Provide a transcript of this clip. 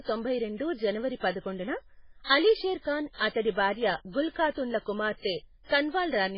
తొంభై రెండు జనవరి పదకొండున, అలీ షేర్ ఖాన్ అతడి భార్య గుల్ ఖాతున్ల కుమార్తె కన్వాల్ రాణిని